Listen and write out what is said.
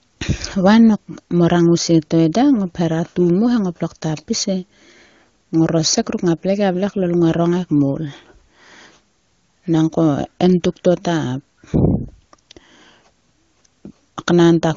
Va nok mor a ngousie to eda ngop hera tu mo he ngop lokta pis e. Ngorosek ruk ngaple gia vle kol nguaro ngaikmol. Nangko entuk to ta. knan ta